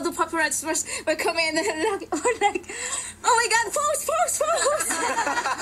the paparazzi were coming and we're like, oh my god, folks, folks, folks.